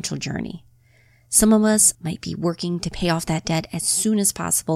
journey. Some of us might be working to pay off that debt as soon as possible,